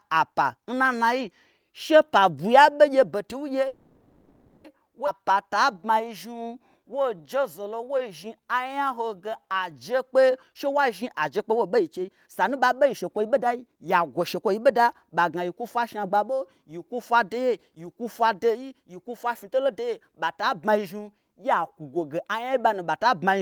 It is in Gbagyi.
apa nnanai she pabwui aɓe ngye betugye woi apata bmaizhnim woi jezolo woi zhni anyaho ge ajekpe she wazhni ajekpe woi ɓe yi nchei sanu nɓa ɓeyi nshekwoyi ɓodai ya gwo shekwoyi ɓoda ɓagna yikwu fwa shna gbabo yikwu fwa deye yikwu fwa deyi yikwu fwa fnyitolo deye ɓata gbmayi zhnim yakwu gwo ge anyai nɓa nu ɓata bmai